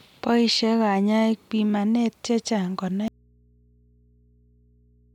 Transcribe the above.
Poishe kanyaik pimanet chechang konai fallopian